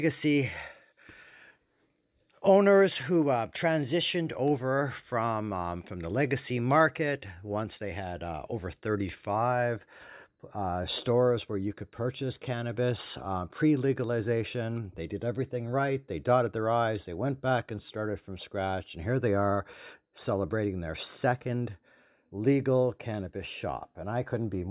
legacy owners who uh, transitioned over from um, from the legacy market once they had uh, over 35 uh, stores where you could purchase cannabis uh, pre-legalization they did everything right they dotted their i's they went back and started from scratch and here they are celebrating their second legal cannabis shop and i couldn't be